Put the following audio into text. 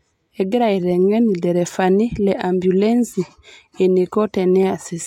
Egirai aiteng'en lderefani le ambulensi eneiko teneas